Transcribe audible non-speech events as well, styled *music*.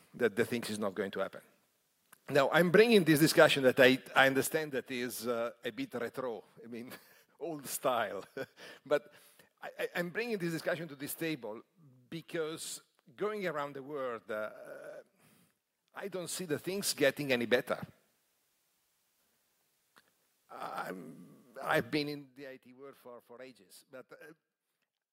that the things is not going to happen. Now, I'm bringing this discussion that I, I understand that is uh, a bit retro, I mean, *laughs* old style. *laughs* but I, am bringing this discussion to this table because going around the world, uh, uh I don't see the things getting any better. I'm I've been in the IT world for, for ages, but uh,